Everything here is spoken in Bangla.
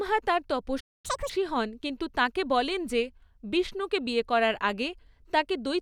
তাঁর তপস্যায় খুশি হন কিন্তু তাঁকে বলেন যে বিষ্ণুকে বিয়ে করার আগে তাঁকে দৈত্য